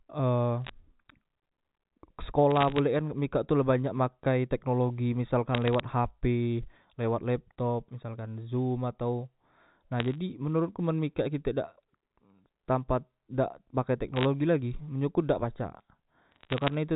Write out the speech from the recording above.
e sekola pule mikak tu la banyak makai teknologi misalkan lewat hp lewat laptop misalkan zoom atau na jadi menurutku men mikak kitek dak tampat dak pake teknologi lagi menurutku dak pacak yo karne itu